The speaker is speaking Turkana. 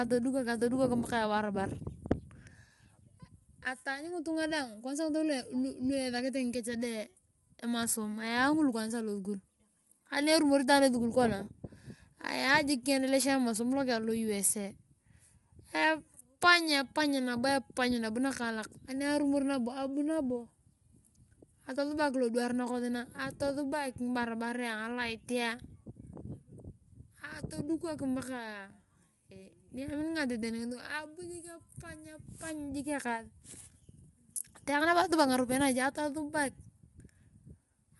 toni ebarbar ataany ngitunga daang tani lu esakete ngikech de emasom ayaangulu losukul ani erumori itaan eskul kona ayaa jiik kiendelesha emasom lokeng jiik alo usa epany nabo nakaalak ani arumori abu atosubak lodwar nayok na atusubak ngibarbarea ngalightia atadukok paka niaminingate tani ngitunga abu apany jiik ekaas atayaka nabo atosubak ngaropiyae nache atosubak